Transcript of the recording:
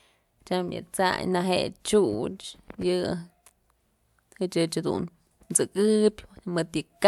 tyam yë t'sandyë ne je'e chyuch yë ëch dun t'sëkëbyë mëdë yë